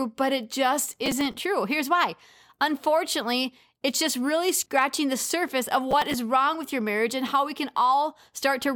but it just isn't true. Here's why. Unfortunately, it's just really scratching the surface of what is wrong with your marriage and how we can all start to